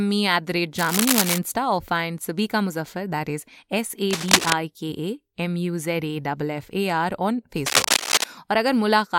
me at the rate जामुनी on Insta और find का Muzaffar that is S A B I K A M U Z A double F A R on Facebook और अगर मुलाकात